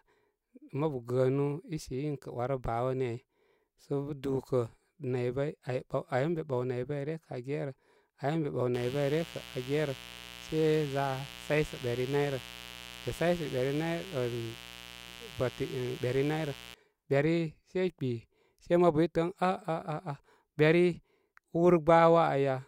mabu gəənu isii ən kə warə baa wani ai sə bə dukə naybay ai ɓaw ai ən be ɓaw naybay ryə kə aa genərə- an be ɓaw naybay ryə kə aa genərə sai za saysə beri nay rə de saysə beri amm bati mm beri nayrə, beri sai kpi sai mabu i tə'ə ən a'a, a'a beri ur gbaa waa ay ya